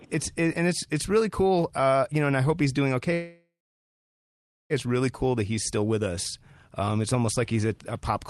it's it, and it's it's really cool, uh, you know. And I hope he's doing okay. It's really cool that he's still with us. Um, it's almost like he's a, a pop